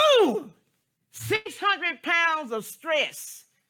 Boom! 600 pounds of stress